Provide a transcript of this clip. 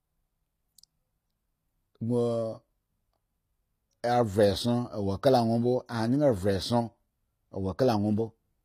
bo aure eson wo kala won mbo anyen vre son wo kala won mb o,